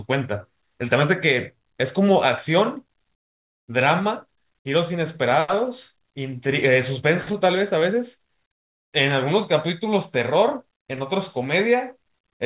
cuenta. El tema es de que es como acción, drama, giros inesperados, intri- eh, suspenso tal vez a veces en algunos capítulos terror, en otros comedia. El